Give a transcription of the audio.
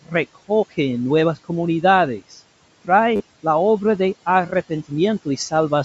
recoge en nuevas comunidades, trae la obra de arrepentimiento y salvación